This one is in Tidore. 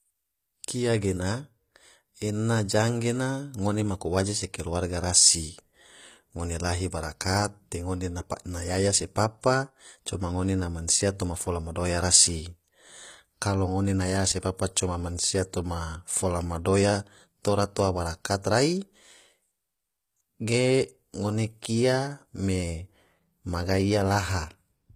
Kia gena ena jang gena ngone maku waje se keluarga rasi, ngone lahi barakat te ngone na yaya se papa coma ngone na mansia toma fola madoya rasi, kalo ngone na yaya se papa coma mansia toma fola madoya tora toa barakat rai ge ngone kia me magai iya laha.